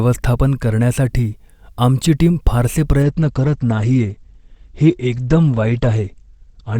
व्यवस्थापन करण्यासाठी आमची टीम फारसे प्रयत्न करत नाहीये हे एकदम वाईट आहे आणि